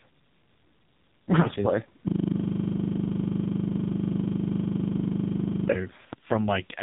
Crossplay. Is... though, from like